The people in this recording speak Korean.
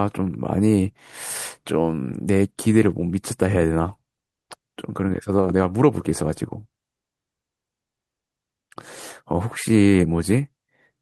좀 많이 좀 내 기대를 못 미쳤다 해야 되나? 좀 그런 게 있어서 내가 물어볼 게 있어가지고. 어, 혹시 뭐지?